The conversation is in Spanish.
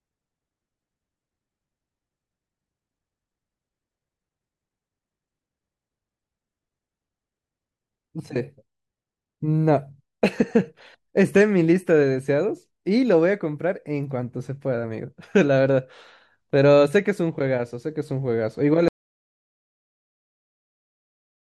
Sí. No, está en mi lista de deseados, y lo voy a comprar en cuanto se pueda, amigo, la verdad. Pero sé que es un juegazo, sé que es un juegazo. Igual